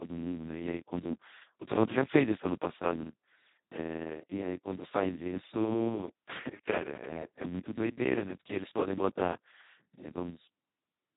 todo mundo, né? E aí quando o Toronto já fez isso ano passado, né? É, e aí, quando faz isso, cara, é, é, muito doideira, né? Porque eles podem botar, é, vamos,